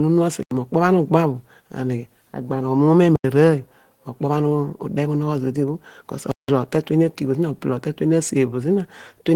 onuma oaghre mokpo obho an nybe bho agba anogha moom emooara oy mo ospe bhe ane ude ghe uroghe zodi obho bkos oblol tatueni ate gh zina, oblul tatreni asaire zina,